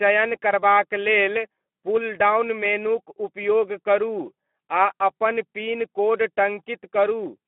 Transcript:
चयन करबाक लेल पुलडाउन मेनूक उपयोग करू, आ अपन पिन कोड टङ्कित करू।